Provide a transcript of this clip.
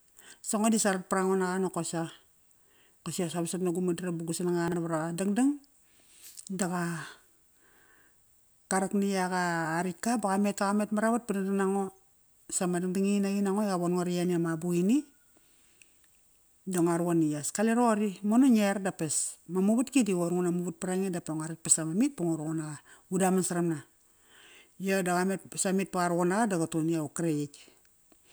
Sango disa ratprango naqa nokosa. sa vasat na gu madram ba gu sanagaqa navaraqa. Dangdang, da qa ka rak ni yak a ritka ba qa met ta qamet maravat pa dangdang nango. Sama dangdang gini naqi nango i qavon ngo ra yani ama abuqini. Da ngaruquni as kale roqori. Mono nger dapes ma muvetki da qoir nguna movat prange dapa ngo ret pa samamit pa nguruqun naqa, u daman saramna. Yo da qa met pa samamit pa qa ruqun naqa da qatuqun, iauk qretk etk.